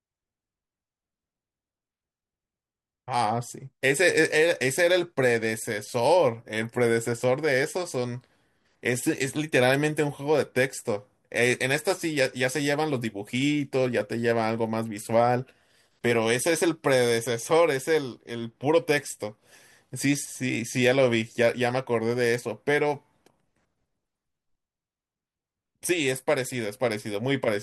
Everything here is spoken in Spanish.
Ah, sí. Ese, e- e- ese era el predecesor. El predecesor de eso son. Es, es literalmente un juego de texto. Eh, en esta sí ya, ya se llevan los dibujitos, ya te lleva algo más visual. Pero ese es el predecesor, es el, el puro texto. Sí, sí, sí, ya lo vi, ya, ya me acordé de eso. Pero sí, es parecido, es parecido, muy parecido